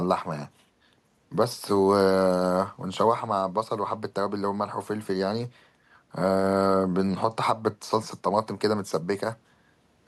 اللحمة يعني بس و... ونشوحها مع بصل وحبة توابل اللي هو ملح وفلفل يعني آه بنحط حبة صلصة طماطم كده متسبكة